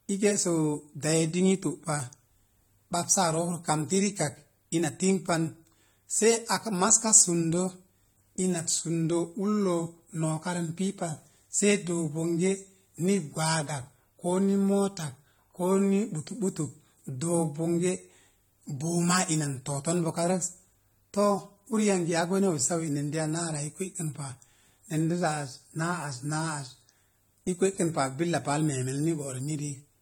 I ke'sə daiya i dingii to'pa, bapsa rookro rikak kamti ina tingpan sei maz ka sundo. Ina sundo ullo no̱o̱karən piipa. Sei dook bonge ni gwaagak. Koo ni ootak koo ni ɓutu butuk, dock bonge booma ina to̱o̱ton boka reks. too uniyangi a gwene wesawe nendiya na'rə ai i kwə'kən pa. nendiza az naa az naa az o kwe'kən pa, billa páál meemen ni go'rini riik.